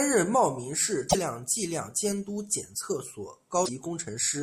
任茂名市量计量监督检测所高级工程师